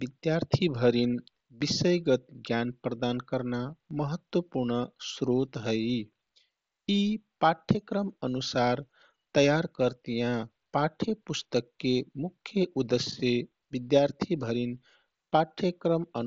विद्यार्थी भरिन विषयगत ज्ञान प्रदान करना महत्वपूर्ण स्रोत है। यी पाठ्यक्रमअनुसार तयार करतियाँ। पाठ्यपुस्तकके मुख्य उद्देश्य विद्यार्थी भरिन पाठ्यक्रमअनुसारके